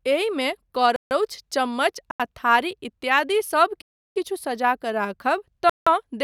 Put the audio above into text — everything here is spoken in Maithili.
एहिमे करौछ, चम्मच आ थारी इत्यादि सबकिछु सजा कऽ राखब तँ